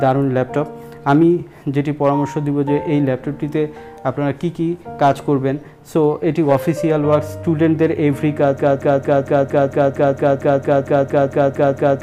দারুণ ল্যাপটপ আমি যেটি পরামর্শ দিব যে এই ল্যাপটপটিতে আপনারা কি কি কাজ করবেন সো এটি অফিসিয়াল ওয়ার্ক স্টুডেন্টদের এভরি কাজ